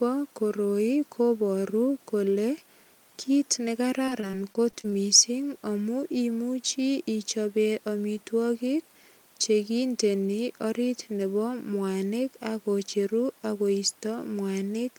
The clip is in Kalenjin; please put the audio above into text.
koroi kobaru kole kit nekararan kot mising amu imuchi ichope imitwogik che kindeni orit nebo mwanik ak kocheru ak koisto mwanik